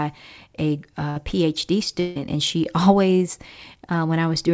a, PhD student, and she always, uh, when I was doing